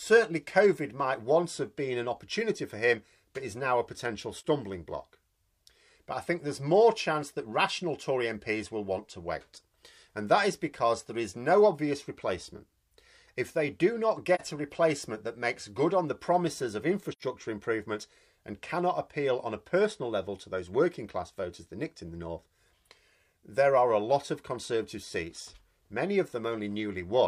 Certainly, COVID might once have been an opportunity for him, but is now a potential stumbling block. But I think there's more chance that rational Tory MPs will want to wait and that is because there is no obvious replacement. If they do not get a replacement that makes good on the promises of infrastructure improvements and cannot appeal on a personal level to those working class voters that nicked in the North, there are a lot of Conservative seats, many of them only newly won,